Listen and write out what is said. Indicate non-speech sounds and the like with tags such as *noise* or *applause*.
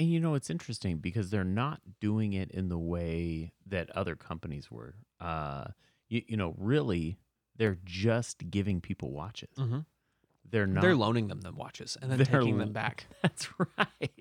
and, you know, it's interesting because they're not doing it in the way that other companies were. Uh, you, you know, really, they're just giving people watches. Mm-hmm. They're not. They're loaning them the watches and then taking them back. *laughs* That's right.